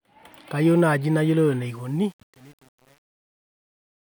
kayieu naaji nayolou eneikoni teneitumiaai ena simu